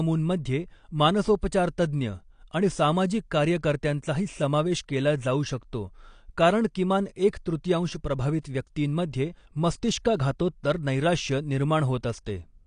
चमूंमध्ये मानसोपचारतज्ज्ञ आणि सामाजिक कार्यकर्त्यांचाही समावेश केला जाऊ शकतो, कारण किमान एक तृतीयांश प्रभावित व्यक्तींमध्ये मस्तिष्काघातोत्तर नैराश्य निर्माण होत असते.